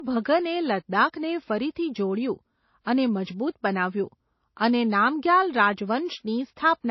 ભગને લદ્દાખને ફરીથી જોડ્યુ અને મજબૂત બનાવ્યું અને નામગ્યાલ રાજવંશની સ્થાપના